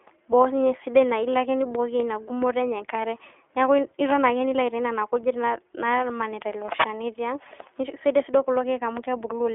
boo sidai naa iloake nibukoki ina gumoto enye enkare .Neku iton ake nilo aiatayu nene kujit namanita ilo shani tiang, nee ekisaidia siduo kulo kiek amu kebulu